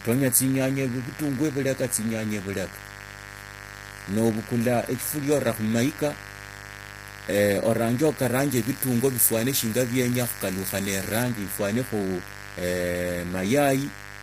otonya tsinyanya ebiteno lubika tsinyanya lubeka nobukula eshifuria noraa khumaika orange okarange bitunguo bifanane shinga bienya khukalukhania erangi ifwanikhi mayoyi